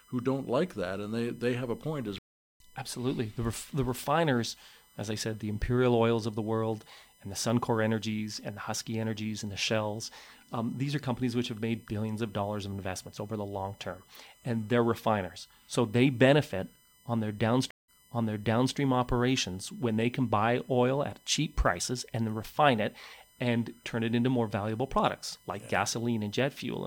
who don't like that, and they they have a point as Absolutely, the ref- the refiners, as I said, the imperial oils of the world, and the Suncor Energies and the Husky Energies and the Shells. Um, these are companies which have made billions of dollars of investments over the long term, and they're refiners. So they benefit on their downstream operations when they can buy oil at cheap prices and then refine it and turn it into more valuable products like yeah. gasoline and jet fuel